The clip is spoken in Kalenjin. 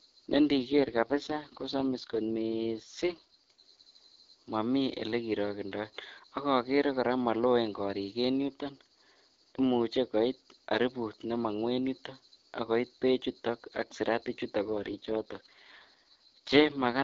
nee ndiker kabisaa kosomis kot mising momii olekirokendoen, ak okeree kora moloen koriik en yuton, imuche koit aribut nemong'u en yuton ak koit bechutok ak siratik korichuton chemakararan